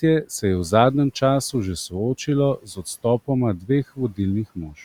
se je v zadnjem času že soočilo z odstopoma dveh vodilnih mož.